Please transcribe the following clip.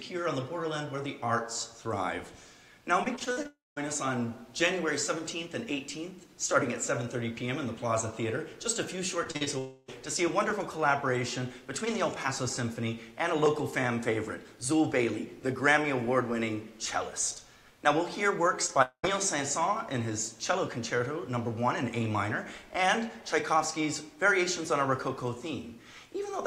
here on the borderland where the arts thrive. Now make sure that join us on January 17th and 18th, starting at 7.30 p.m. in the Plaza Theater, just a few short days to see a wonderful collaboration between the El Paso Symphony and a local fan favorite, Zuill Bailey, the Grammy Award-winning cellist. Now we'll hear works by Camille Saint-Saëns in his cello concerto number one in A minor and Tchaikovsky's variations on a Rococo theme. Even though